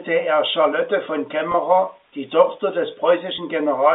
er Charlotte von Caemmerer, die Tochter des preußischen Generals